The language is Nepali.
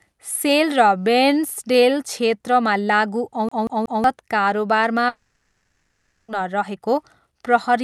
सेल र बेर्न्सडेल क्षेत्रमा लागुऔषध कारोबारमा रहेको प्रहरीले